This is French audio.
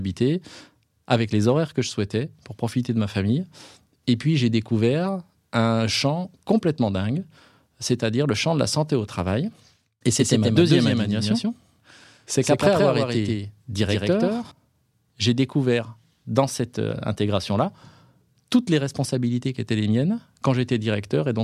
habiter, avec les horaires que je souhaitais pour profiter de ma famille. Et puis j'ai découvert un champ complètement dingue, c'est-à-dire le champ de la santé au travail. Et c'était ma deuxième indignation, c'est qu'après avoir été directeur, j'ai découvert dans cette euh, intégration-là toutes les responsabilités qui étaient les miennes quand j'étais directeur et dont